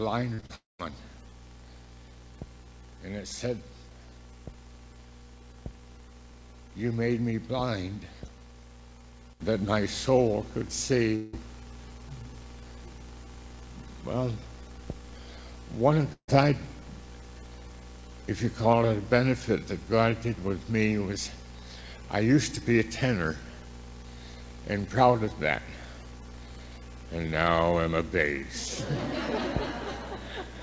Blind Plowman. And it said, You made me blind that my soul could see. Well, one of the side, if you call it a benefit that God did with me was I used to be a tenor and proud of that. And now I'm a bass.